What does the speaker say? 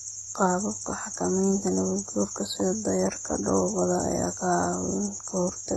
Qaababka xakamaynta nabaadguurka sida dayrarka dhoobada ayaa ka caawiya ka hortagga